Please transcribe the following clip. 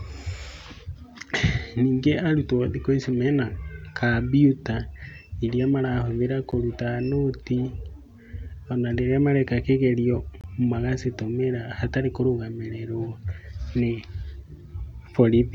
. Nyingĩ arutwo thikũ ici mena kambiuta iria marahũthĩra kũruta nũti, ona rĩrĩa mareka kĩgeranio magacitũmĩra hatarĩ kũrũgamĩrĩrwo nĩ borithi.